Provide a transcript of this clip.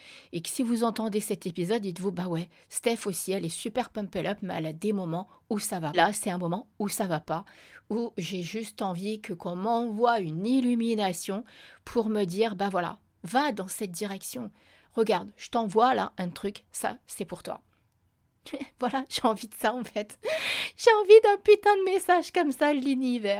et si vous entendez cet épisode, dites-vous, bah ouais, Steph aussi, elle est super pump up, mais elle a des moments où ça va là, c'est un moment où ça va pas, où j'ai juste envie que qu'on m'envoie une illumination pour me dire, bah voilà, va dans cette direction. Regarde, je t'envoie là un truc, ça c'est pour toi. voilà, j'ai envie de ça en fait. j'ai envie d'un putain de message comme ça, l'univers.